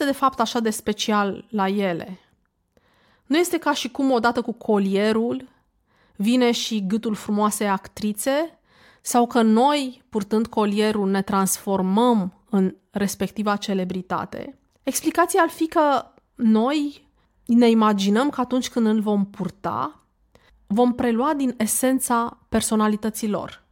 de fapt așa de special la ele? Nu este ca și cum odată cu colierul vine și gâtul frumoasei actrițe sau că noi, purtând colierul, ne transformăm în respectiva celebritate. Explicația ar fi că noi ne imaginăm că atunci când îl vom purta, vom prelua din esența personalității lor.